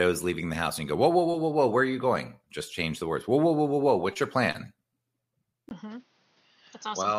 is leaving the house and you go, whoa, whoa, whoa, whoa, whoa, where are you going? Just change the words. Whoa, whoa, whoa, whoa, whoa. What's your plan? Mm-hmm awesome. Well,